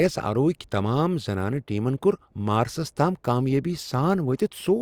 S R O ہکۍ تمام زنانہ ٹیمن کوٚر مارسس تام کامیٲبی سان وٲتتھ